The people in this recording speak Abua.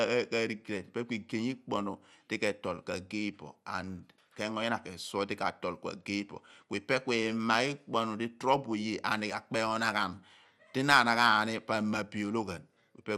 ipe pho ku igey ikpo ohnu di ke tol k'agee po ku ebile engo nyina suo di ka tol k'agee po. Ipe ken ku ikpo ohnu di na anagham